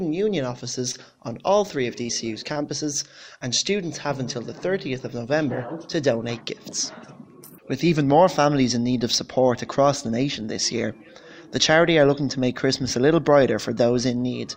union offices on all three of DCU's campuses, and students have until the 30th of November to donate gifts. With even more families in need of support across the nation this year, the charity are looking to make Christmas a little brighter for those in need